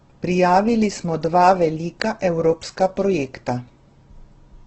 Prijavili smo dva velika evropska projekta.